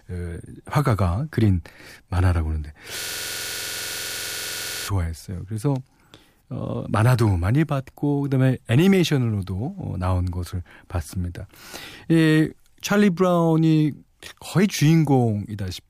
화가가 그린 만화라고 하는데 좋아했어요. 그래서 어, 만화도 많이 봤고 그다음에 애니메이션으로도 어, 나온 것을 봤습니다. 이 예, 찰리 브라운이 거의 주인공이다시피